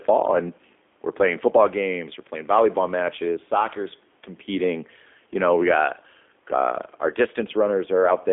fall, and we're playing football games, we're playing volleyball matches, soccer's competing. You know, we got uh, our distance runners are out